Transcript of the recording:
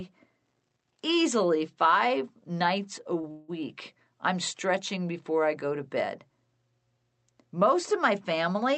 easily five nights a week, I'm stretching before I go to bed. Most of my family